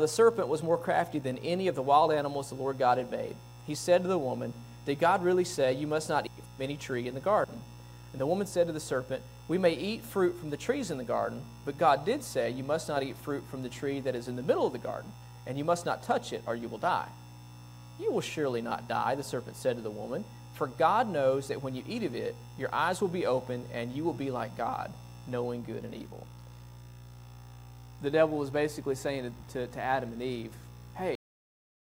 the serpent was more crafty than any of the wild animals the Lord God had made. He said to the woman, Did God really say, You must not eat from any tree in the garden? And the woman said to the serpent, We may eat fruit from the trees in the garden, but God did say, You must not eat fruit from the tree that is in the middle of the garden, and you must not touch it, or you will die. You will surely not die, the serpent said to the woman, for God knows that when you eat of it, your eyes will be opened, and you will be like God, knowing good and evil the devil was basically saying to, to, to, Adam and Eve, hey,